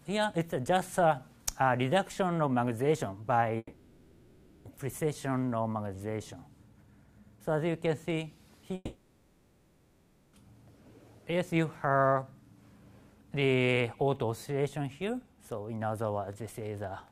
here it's just a, a reduction of magnetization by precision of magnetization. So as you can see here, yes, you have the auto oscillation here, so in other words, this is a,